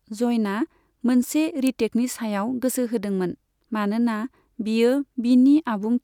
जयना मोनसे रिटेकनि सायाव गोसो होदोंमोन, मानोना बियो बिनि आबुंथिजों